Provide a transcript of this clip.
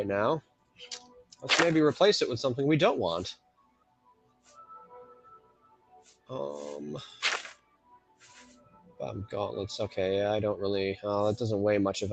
now. Let's maybe replace it with something we don't want. Um... Bomb gauntlets, okay, I don't really... Oh, that doesn't weigh much of